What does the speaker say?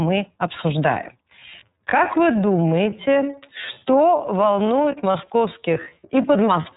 мы обсуждаем. Как вы думаете, что волнует московских и подмосковных